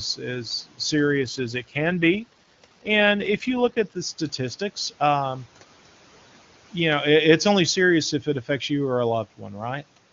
as as serious as it can be, and if you look at the statistics, um, you know it, it's only serious if it affects you or a loved one, right?